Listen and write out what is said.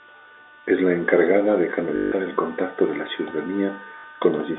Es la encargada de canalizar el contacto de la ciudadanía con las